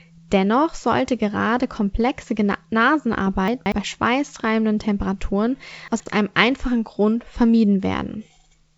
Dennoch sollte gerade komplexe Gena Nasenarbeit bei schweißtreibenden Temperaturen aus einem einfachen Grund vermieden werden.